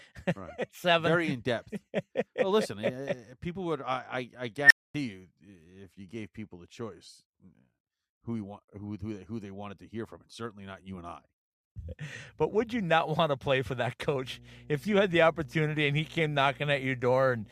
right. 7. Very in depth. well, listen, uh, people would, I, I, I, guarantee you, eh, if you gave people the choice, who, you want, who, who, who they wanted to hear from, it's certainly not you and I. But would you not want to play for that coach if you had the opportunity and he came knocking at your door and